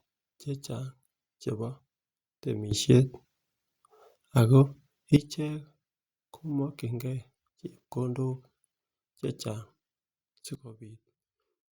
chechang chebo temishet ako ichek kimokinigee chepkondok chechang sikopit